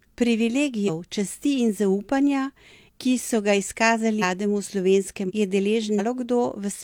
Privilegijev, časti in zaupanja, ki so ga izkazali mlademu slovenskemu je deležen malo kdo v